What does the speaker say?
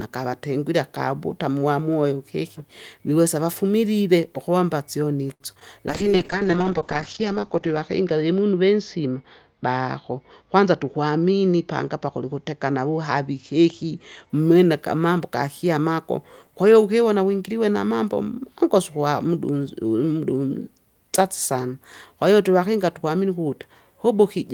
nakavatengwile akabuta muamue ukiki. Wiwesa vafumilile, ukuwamba syoni isyo, lakini ikane amambo gakyama ako twevakinga vemunu vensima baho. Kwanza tukwamini panga pakuli ukuteka navuhavi keki. mmine akamambo kakyama ako, kwahiyo ukivona wingiliwe namambo mongosu ukuwa mudu unzu umudu umu- sasi sana, kwahiyo twivakinga tukwamini ukuta, kubu